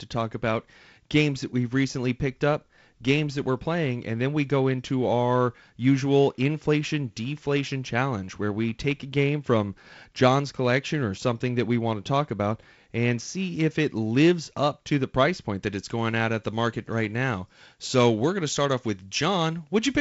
to talk about games that we've recently picked up games that we're playing. And then we go into our usual inflation deflation challenge where we take a game from John's collection or something that we want to talk about and see if it lives up to the price point that it's going at at the market right now. So we're going to start off with John. What'd you pick